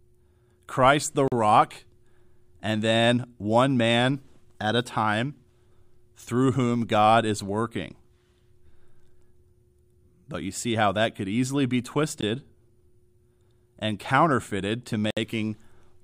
Christ the rock, and then one man at a time through whom God is working. But you see how that could easily be twisted and counterfeited to making